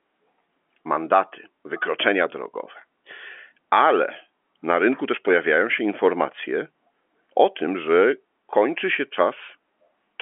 mandaty, wykroczenia drogowe. Ale na rynku też pojawiają się informacje o tym, że kończy się czas